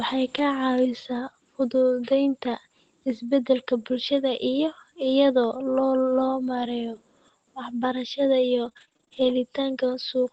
Waxay ka caawisaa fududaynta isbedelka bulshada iyada oo loo marayo waxbarashada iyo helitaanka suuqa.